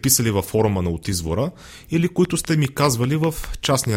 писали във форума на Отизвора или които сте ми казвали в частни